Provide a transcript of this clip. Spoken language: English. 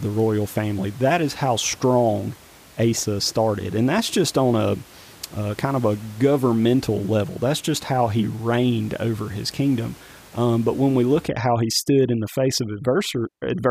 the royal family. That is how strong Asa started. And that's just on a. Uh, kind of a governmental level. That's just how he reigned over his kingdom. Um, but when we look at how he stood in the face of adversity